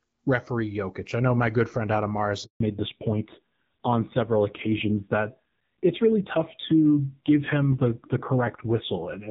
referee Jokic. I know my good friend Adam Morris made this point on several occasions that it's really tough to give him the, the correct whistle and,